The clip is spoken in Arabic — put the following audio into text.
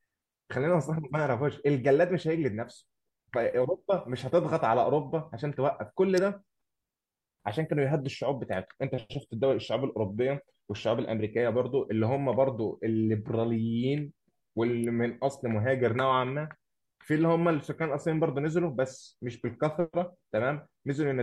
خلينا نصرح ما يعرفوش الجلاد مش هيجلد نفسه اوروبا مش هتضغط على اوروبا عشان توقف كل ده عشان كانوا يهدوا الشعوب بتاعتهم انت شفت الدول الشعوب الاوروبيه والشعوب الامريكيه برضو اللي هم برضو الليبراليين واللي من اصل مهاجر نوعا ما في اللي هم السكان الاصليين برضو نزلوا بس مش بالكثره تمام نزلوا